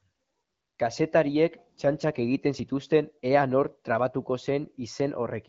Kazetariek txantxak egiten zituzten ea nor trabatuko zen izen horrekin.